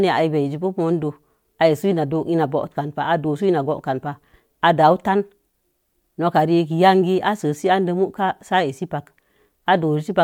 ya, ahir ba'i bo̱o̱pi mo̱o̱ dai anesa̱ in bo̱o̱wukan paha. A doowusu ina bo'o kan pa. Ada'wuwu tə nok kare yangi asəsi an dei mukan si asiəpa. Adoorere